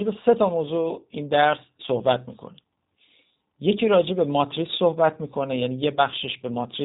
به سه تا موضوع این درس صحبت میکنه یکی راجع به ماتریس صحبت میکنه یعنی یه بخشش به ماتریس